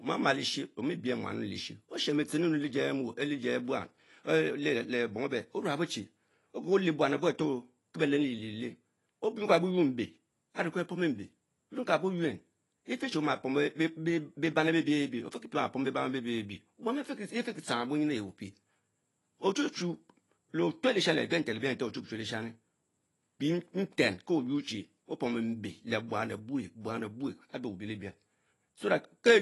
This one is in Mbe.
mah leske omitvice man ower enn leske, otshem betshen camu lejie lonan le bometh ormebocine, okon vay buan abuen are kie betenn lepel else oyuenka bo yuen mbe avel kie beh pomu mke oquenkabonnen eficenie oma pom bebom-cbiebie bie, afikima poran beban elaicbich-bil buom etikidzang abo najn ezie opie ochu chu letuch leshani lebrecenten lebielenten ehh ochibiecem Leshani pie nten ko yuor chi opomn mbe Lebuan ebue ebue, buon obielebich so that kebe